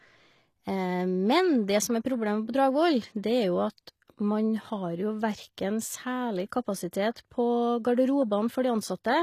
Men det som er problemet på Dragvoll, det er jo at man har jo verken særlig kapasitet på garderobene for de ansatte.